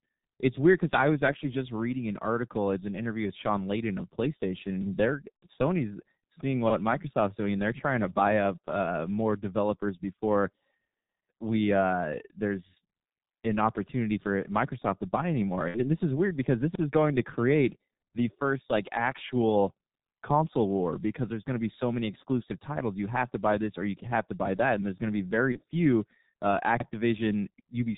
it's weird because I was actually just reading an article. It's an interview with Shawn Layden of PlayStation. And they're Sony's seeing what Microsoft's doing, and they're trying to buy up uh, more developers before we uh, there's an opportunity for Microsoft to buy anymore. and this is weird because this is going to create the first like actual console war because there's going to be so many exclusive titles. You have to buy this or you have to buy that, and there's going to be very few uh, Activision,